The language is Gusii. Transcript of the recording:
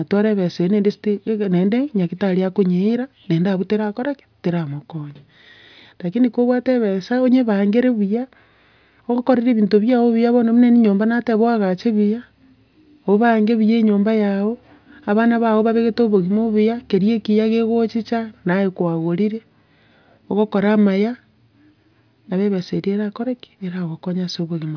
atwara ebesa eria naende esiti iga naende, nyagetari akonyeira, naende abwo terakora ki? Tera mokonya. Lakini ka obwate ebesa onyebangere buya, ogokorera ebinto biago buya bono na enyomba nateba oagache buya obange buya enyomba yago, abana bago obabegete obogima obuya, keria ekiya kegochicha, naye kwagorire ogokora amaya nabo ebesa eria eragokore ki? Eragokonye ase obogima